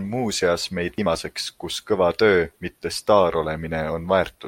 muuseas meid viimaseks, kus kõva töö, mitte staar olemine on väärtus.